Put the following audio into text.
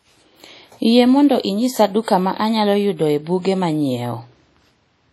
Yie mondo inyisa duka ma anyalo yudoe buge manyiewo